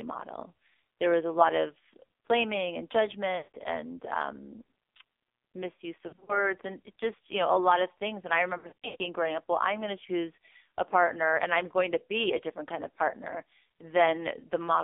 model. There was a lot of blaming and judgment and um, misuse of words and just you know a lot of things and i remember thinking growing up well i'm going to choose a partner and i'm going to be a different kind of partner than the model